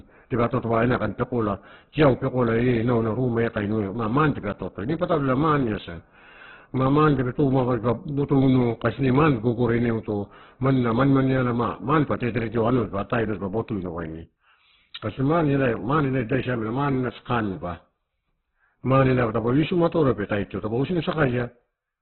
kai pekola. Tiau pekola ina aguna ruma eh kainiua ma-mane tape atoato, ela mane asa. Ma-mane tape tu ma, dipa botuino kasi ine mane gogorenaeto mane, na mane mane ala ma mane pa teterediaeu ma anua dipa ataeno dipa botuino waini. Kasi mane, mane ida siamela na sakannaba, mane ela taupe usesimu atororiu pa taitio, taupe usesimu sakaia.